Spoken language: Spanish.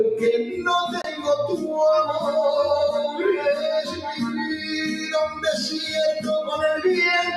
porque no tengo tu amor es mi vida un desierto con el viento